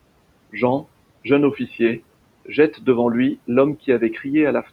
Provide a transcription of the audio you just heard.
Jean, jeune officier, jette devant lui l’homme qui avait crié à la